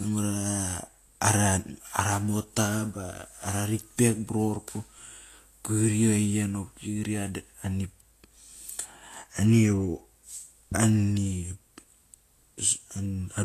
nama ara mota ba ararektpek ba rorko. Kri aiyen qopkri